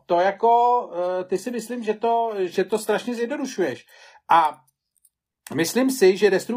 to jako, eh, ty si myslím, že to, že to strašně zjednodušuješ. A Myslím si, že destrukce